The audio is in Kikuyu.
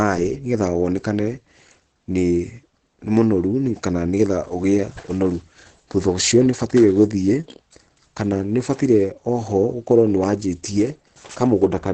maĩ ,nĩgetha wonekane nĩ mũnoru kana nĩgetha ũgĩe ũnoru. Thutha wa ũcio nĩ ũbataire gũthiĩ ,kana nĩ ũbataire oho gũkorwo nĩwajĩtie kamũgũnda